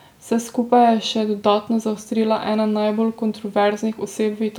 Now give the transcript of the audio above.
Vse skupaj je še dodatno zaostrila ena najbolj kontroverznih oseb v